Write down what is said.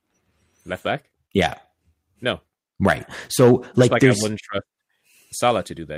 Left back? Yeah. No. Right. So like, like I wouldn't trust Salah to do that